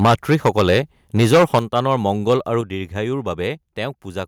মাতৃসকলে নিজৰ সন্তানৰ মংগল আৰু দীৰ্ঘায়ুৰ বাবে তেওঁক পূজা